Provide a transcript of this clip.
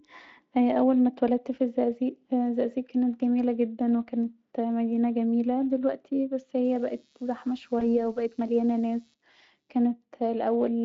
اول ما اتولدت في الزقازيق كانت جميله جدا وكانت مدينه جميله دلوقتي هي بقت زحمه شويه وبقت مليانه ناس كانت الاول